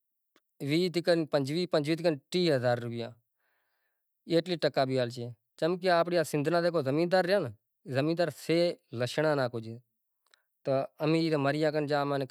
بھنڑیو فائدو ای تھیو کہ بیزی گھوئی سوٹھی اسکول میں زائیس، تو گلشن لطیف اسکول میں گیو مطلب